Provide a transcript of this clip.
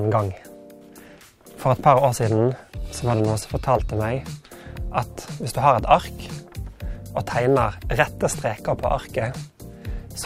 gang. For et par år siden så var det noen som fortalte meg at hvis du har et ark og tegner rette streker på arket, så